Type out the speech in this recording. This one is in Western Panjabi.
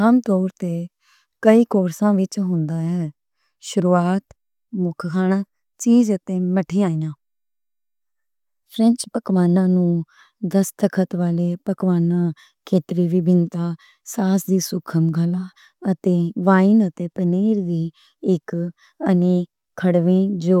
عام طور تے کئی کورساں وچ ہوندا ہے۔ شروعات، مُکھ کھانا، چیز اتے مٹھائی اینہ۔ فرانسیسی پکوان نوں دستخط والے پکوان، کھیتری وسائل اتے وائن نال انوکھی